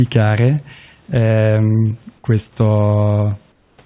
eh, questo,